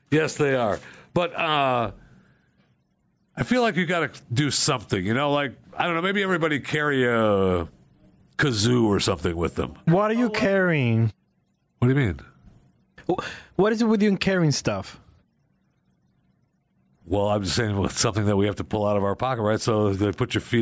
Yes, they are. But uh, I feel like you got to do something. You know, like, I don't know, maybe everybody carry a kazoo or something with them. What are you carrying? What do you mean? What is it with you and carrying stuff? Well, I'm just saying it's something that we have to pull out of our pocket, right? So they put your feet